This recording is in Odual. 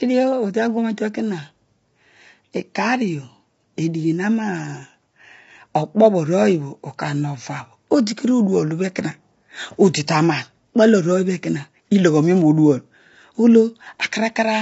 kedio odiagh netu ekona, ikaario edu ghina roaokpobho arooy ikar nova bho odi kerio odual obho ekona odita amaan olo arooy obho ekona iloghorony obho ekona iloghoro roodual olo akana kana